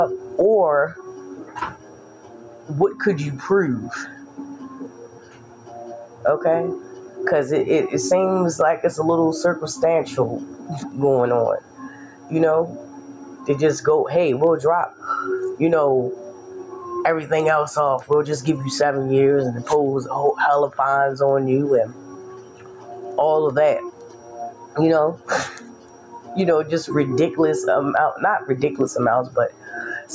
up or what could you prove? Okay? Cause it, it, it seems like it's a little circumstantial going on. You know? They just go, hey, we'll drop, you know, everything else off. We'll just give you seven years and impose hella fines on you and all of that you know, you know, just ridiculous amount, not ridiculous amounts, but